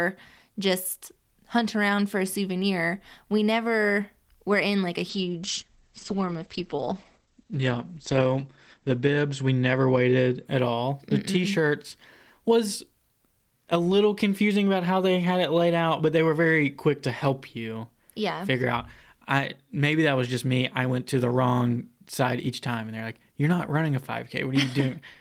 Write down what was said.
just hunt around for a souvenir we never were in like a huge swarm of people yeah so the bibs we never waited at all the Mm-mm. t-shirts was a little confusing about how they had it laid out, but they were very quick to help you yeah. figure out. I maybe that was just me. I went to the wrong side each time, and they're like, "You're not running a 5K. What are you doing?"